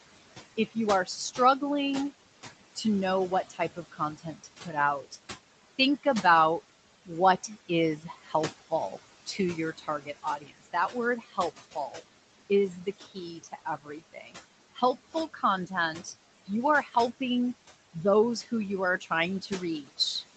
if you are struggling to know what type of content to put out, think about what is helpful to your target audience. That word helpful is the key to everything. Helpful content, if you are helping those who you are trying to reach,